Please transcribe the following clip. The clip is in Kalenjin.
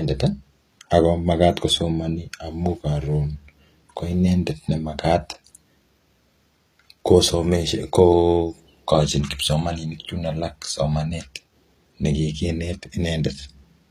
inendet, ako magat kosomani amu karon ko inendet ne magat kosomeshoni kokochin kipsomaninik chun alak somanet ne kikinet inendet